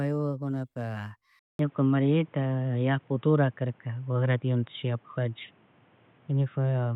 pay wawakunaka ñuka Mareita yapudurakarka, wagrata yuntashpa yapujanchik, ñuka